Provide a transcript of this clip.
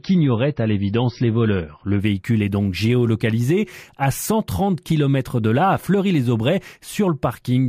qu'ignoraient à l'évidence les voleurs. Le véhicule est donc géolocalisé à 130 km de là, à Fleury-les-Aubrais, sur le parking